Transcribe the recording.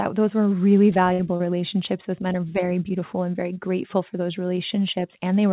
that those were really valuable relationships those men are very beautiful and very grateful for those relationships and they